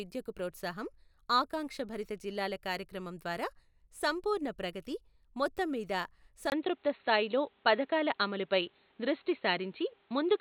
విద్యకు ప్రోత్సాహం, ఆకాంక్షభరిత జిల్లాల కార్యక్రమం ద్వారా సంపూర్ణ ప్రగతి, మొత్తంమీద సంతృప్త స్థాయిలో పథకాల అమలుపై దృష్టి సారించి ముందుకు